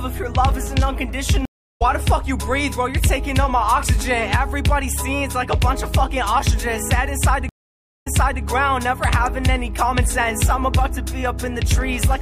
if your love isn't unconditional? Why the fuck you breathe, bro? You're taking all my oxygen. Everybody seems like a bunch of fucking ostriches. Sat inside the ground, never having any common sense. I'm about to be up in the trees like